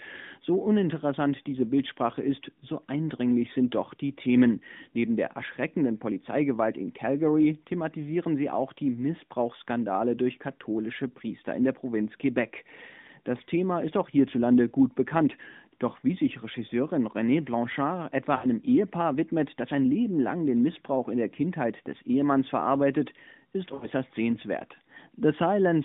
So uninteressant diese Bildsprache ist, so eindringlich sind doch die Themen. Neben der erschreckenden Polizeigewalt in Calgary thematisieren sie auch die Missbrauchsskandale durch katholische Priester in der Provinz Quebec. Das Thema ist auch hierzulande gut bekannt. Doch wie sich Regisseurin Renée Blanchard etwa einem Ehepaar widmet, das ein Leben lang den Missbrauch in der Kindheit des Ehemanns verarbeitet, ist äußerst sehenswert. The Silence